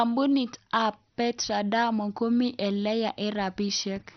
Kampunit tabPetra Diamond komi eleya eng rapishek.